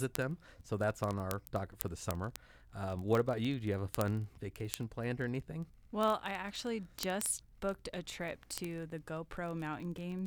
them. So that's on our docket for the summer. Um, what about you? Do you have a fun vacation planned or anything? Well, I actually just booked a trip to the GoPro Mountain Games